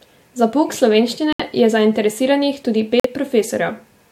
Za pouk slovenščine je zainteresiranih tudi pet profesorjev.